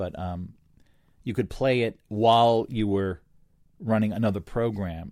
but um, you could play it while you were running another program.